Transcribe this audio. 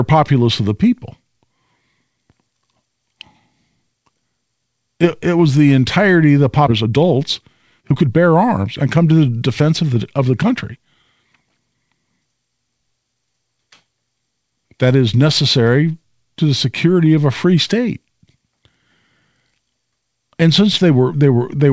populace of the people. it, it was the entirety of the as adults who could bear arms and come to the defense of the, of the country. That is necessary to the security of a free state. And since they were they were they